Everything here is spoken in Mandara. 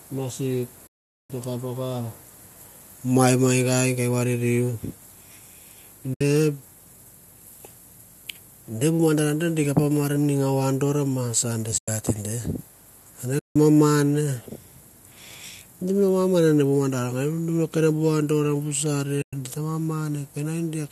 Ma si baba mai me gai gai vanirui di a ande gi kap mar na sigo andor sikati de, mamande gi no maman ade bu madar ga ne kenda bu andor bu sa aria di te maman kenda